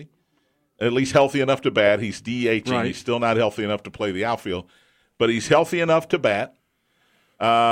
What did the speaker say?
at least healthy enough to bat. He's DHing. Right. He's still not healthy enough to play the outfield, but he's healthy enough to bat. Uh,